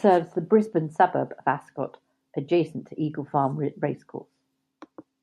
serves the Brisbane suburb of Ascot adjacent to Eagle Farm Racecourse.